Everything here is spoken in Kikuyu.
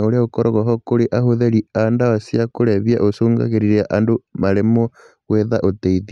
ũrĩa ũkoragwo ho kũrĩ ahũthĩri a ndawa cia kũrebia ũcũngagĩrĩria andũ maremwo gwetha ũteithio